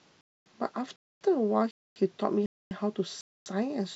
but after a while he taught me how to sign and